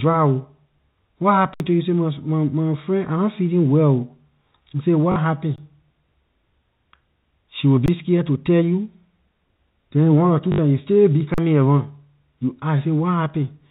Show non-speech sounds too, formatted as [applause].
dry oh, what happened to you? You say [hesitation] my friend I nah feeling well oh, you say what happen, she will be scare to tell you then one or two times you still be coming around, you ask say what happen